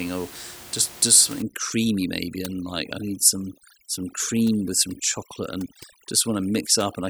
or just just something creamy maybe, and like I need some some cream with some chocolate, and just want to mix up. And I